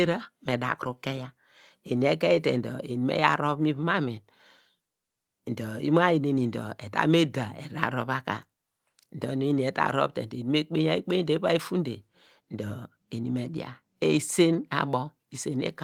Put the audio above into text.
ra eda kum keiya, eni ekeiyite dor eni me yaw rowy mu ivom amin, dor imo ayi neni dor ata mu eda rowva ka dor nu eni eda rowva ka dor nu eni eda rowve te dor eni me kpeinya, ekpeinyi va fuunte dor eni me dia, esen abo, isen ikar